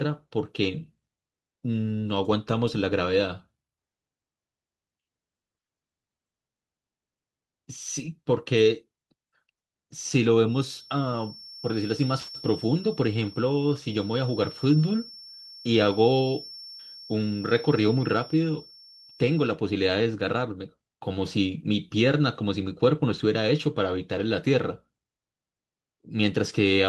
porque no aguantamos la gravedad? Sí, porque Si lo vemos, ah, por decirlo así, más profundo, por ejemplo, si yo me voy a jugar fútbol y hago un recorrido muy rápido, tengo la posibilidad de desgarrarme, como si mi pierna, como si mi cuerpo no estuviera hecho para habitar en la tierra. Mientras que a